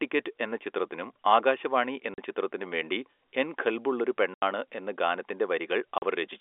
Ticket എന്ന ചിത്രത്തിനും ആകാശവാണി എന്ന ചിത്രത്തിനും വേണ്ടി എൻ ഖൽബുള്ളൊരു പെണ്ണാണ് എന്ന ഗാനത്തിന്റെ വരികൾ അവർ രചിച്ചു.